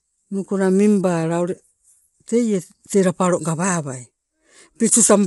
nukuna mimbala ule teie tee lapalo gawawai pitu